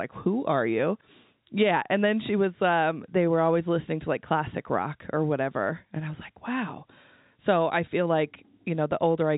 like, who are you? Yeah, and then she was um they were always listening to like classic rock or whatever, and I was like, "Wow." So I feel like, you know, the older I